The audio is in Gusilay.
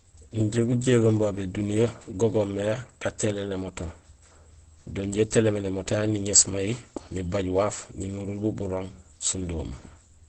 Injé gujégoom babé duniya go goomé gatéhiléén émoto. Do inja itéhiléén mé némoto ya niŋéés may nibaaj waaf niŋorul bo burooŋ sundohoom